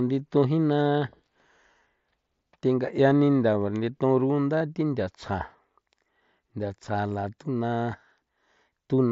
ndithun ji na thinga'ia ni ntha nthitoro ntha thi nthatsja nthatsja la tuna tuna